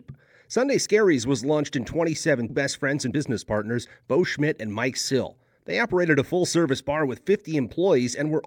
Sunday Scaries was launched in 2017 best friends and business partners, Bo Schmidt and Mike Sill. They operated a full service bar with 50 employees and were